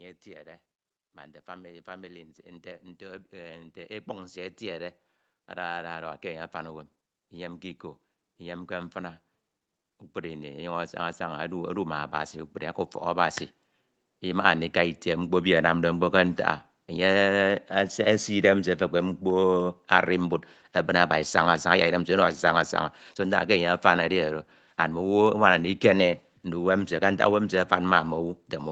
enye etiede ma nte fanuly nsie (unfelligible) nte ke ekpuk nsie nte enye etiede ada oro ada ọdọhọ ke enye atan uwem, myemke iko, inyemke mfina kpukpru mi, ọnyuñ asaña asaña odu ma Abasi k'afọc Abasi imimaha ndika etie mkpo ebi anamde mkpo ke ntak ah enye esi idem nsie efep ke mkpo arimbuɗ ebine Abasi saña saña ayak idem nsie ono Abasi saña saña so ntak ke enye afem edi oro ndo do and mm'owu anwana ndikiene e ndu uwem nsie ke ntak uwem nsie afan ma mm'owu nte mmo